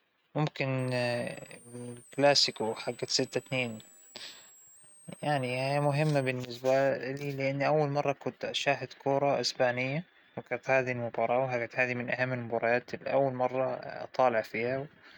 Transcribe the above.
مريت فيها مع والدى الله يرحمه، وي- ويجعل مثواه الجنة إن شاء الله، كانت كلياتها ذكريات مرة حلوة، وو- لآزم أعتد فيها لأنه ما فى رجال إجى بها العالم مثل والدى، وبالنهاية كل فتاة بأبيها معجبة،